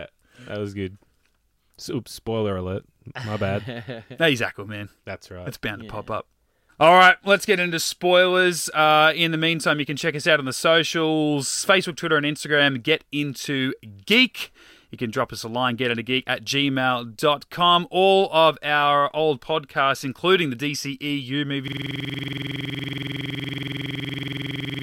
that was good. Oops, spoiler alert. My bad. No, he's Aquaman. That's right. It's bound to pop up. All right, let's get into spoilers. Uh, in the meantime, you can check us out on the socials Facebook, Twitter, and Instagram. Get into Geek you can drop us a line, getageek at gmail.com. All of our old podcasts, including the DCEU movie,